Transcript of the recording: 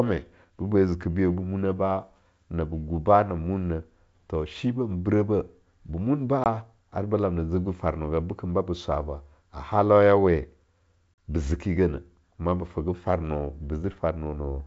thome baba ziki be bebo muna ba'a, nab guh ba'a nab munne, to shibeh mbreh ba ba mun ba'a ar bellam na zibge farno ga bekem babo swaba; a halauya we be zikigeneh, kuma be fega farno, be zirfarno ne